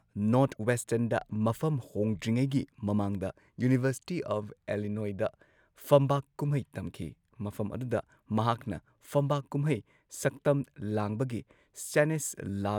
ꯅꯣꯔꯊꯋꯦꯁꯇꯔꯟꯗ ꯃꯐꯝ ꯍꯣꯡꯗ꯭ꯔꯤꯉꯩꯒꯤ ꯃꯃꯥꯡꯗ ꯌꯨꯅꯤꯚꯔꯁꯤꯇꯤ ꯑꯣꯐ ꯑꯦꯂꯤꯅꯣꯢꯗ ꯐꯝꯕꯥꯛ ꯀꯨꯝꯍꯩ ꯇꯝꯈꯤ, ꯃꯐꯝ ꯑꯗꯨꯗ ꯃꯍꯥꯛꯅ ꯐꯝꯕꯥꯛ ꯀꯨꯝꯍꯩ ꯁꯛꯇꯝ ꯂꯥꯡꯕꯒꯤ ꯁ꯭ꯇꯦꯅꯤꯁꯂꯥꯕꯁꯀꯤ